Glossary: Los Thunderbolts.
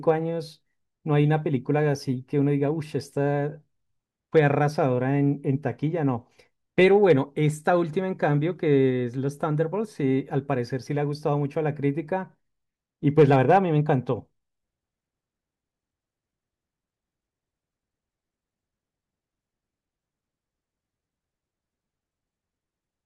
años no hay una película así que uno diga, uff, esta, fue arrasadora en, en taquilla, no. Pero bueno, esta última en cambio, que es los Thunderbolts, sí, al parecer sí le ha gustado mucho a la crítica y pues la verdad a mí me encantó.